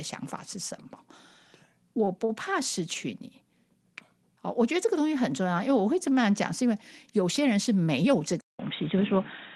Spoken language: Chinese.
想法是什么。我不怕失去你。哦，我觉得这个东西很重要，因为我会这么样讲，是因为有些人是没有这个东西，就是说，